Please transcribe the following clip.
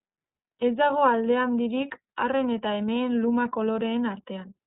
Ez dago alde handirik arren eta emeen luma-koloreen artean.